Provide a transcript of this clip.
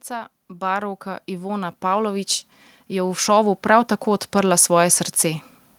barovka Ivona Pavlović, je v šovu prav tako odprla svoje srce.